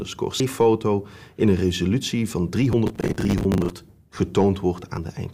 underscore C foto in een resolutie van 300 bij 300 getoond wordt aan de